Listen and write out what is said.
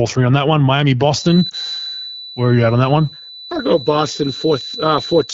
three on that one. Miami Boston, where are you at on that one? I'll go Boston four uh, four